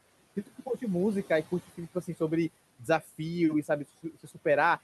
Se tu curte música e curte filme, tipo assim, sobre desafio e, sabe, su- se superar,